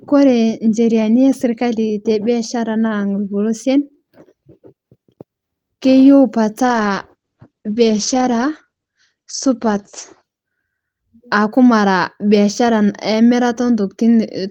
Kore ncheriani esirkali te biashara naa lpolosien keyeu petaa biashara supat aaku maraa biashara emirata entokitin